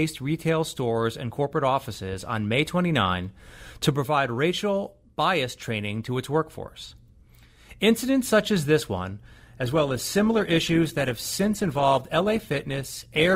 retail stores and corporate offices on May 29 to provide racial bias training to its workforce. Incidents such as this one, as well as similar issues that have since involved LA Fitness,